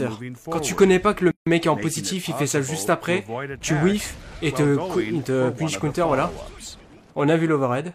Quand tu connais pas que le mec est en positif, il fait ça juste après, tu whiff et te, te punish counter, voilà. On a vu l'overhead.